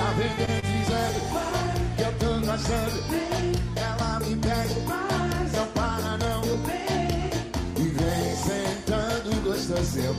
vem dizendo que eu tô gostando. ofereceu é